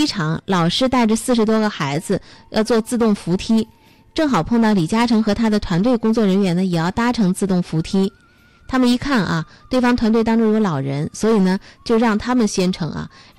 场，老师带着四十多个孩子要坐自动扶梯，正好碰到李嘉诚和他的团队工作人员呢，也要搭乘自动扶梯。他们一看啊，对方团队当中有老人，所以呢，就让他们先乘啊，